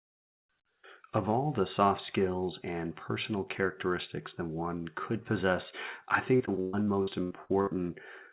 Of all the soft skills and personal characteristics that one could possess, I think the one most important